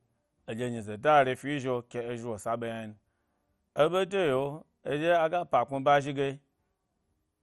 eɗye nyize da’re fi e zhi’o ke ezhi wo sa ɓe ynan n. Eɓe de yeo, ndye aga’pa kpmi ba zhi ge